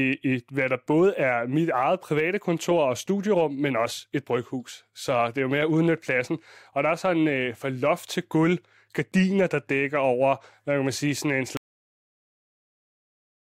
i, i, hvad der både er mit eget private kontor og studierum, men også et bryghus. Så det er jo mere at udnytte pladsen. Og der er sådan øh, fra loft til gulv gardiner, der dækker over, hvad kan man sige, sådan en slags